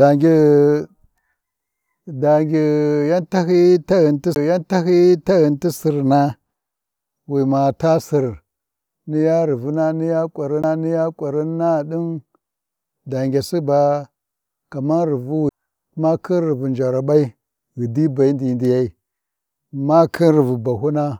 Dange ta dangi yau tahyiyi taghin ti sirna, wima taa Sir, miya rivuna niya ƙurinna ɗin, dangyasiba kamar rivuwina ma khin rivu njaraɓai, ghiɗibendindiyai ma khin ruvu bahyuna,